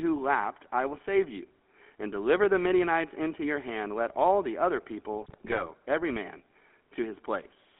who lapped, I will save you, and deliver the Midianites into your hand. Let all the other people go, every man to his place.